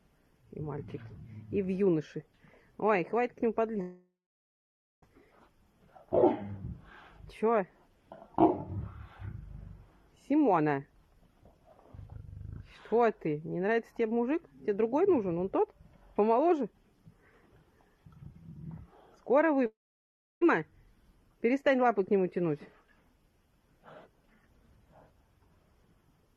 и мальчик и в юноши. Ой, хватит к нему подлизываться. Чё? Симона. Что ты? Не нравится тебе мужик? Тебе другой нужен? Он тот? Помоложе? Скоро выпущу. Сима, перестань лапы к нему тянуть.